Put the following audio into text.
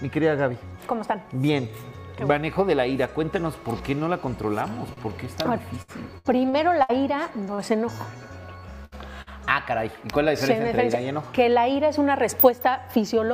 Mi querida Gaby. ¿Cómo están? Bien. banejo Manejo de la ira, cuéntanos por qué no la controlamos, por qué es tan difícil. Primero, la ira no es enojo. Ah, caray. ¿Y cuál es la diferencia entre ira y enojo? Que la ira es una respuesta fisiológica